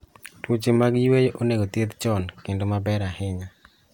Tuoche mag yueyo onego thiedhi chon kendo maber ahinya